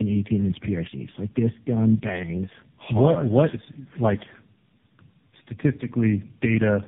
18 inch PRCs. Like this gun bangs hard. What, what is like statistically data?